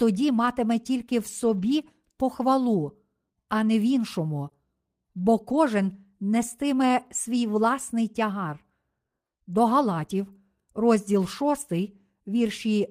тоді матиме тільки в собі похвалу, а не в іншому, бо кожен нестиме свій власний тягар. До Галатів, розділ 6, вірші